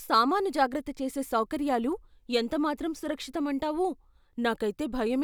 సామాను జాగ్రత్త చేసే సౌకర్యాలు ఎంతమాత్రం సురక్షితం అంటావు? నాకైతే భయమే!